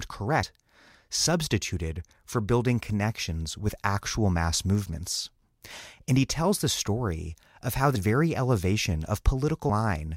correct substituted for building connections with actual mass movements. And he tells the story of how very elevation of political line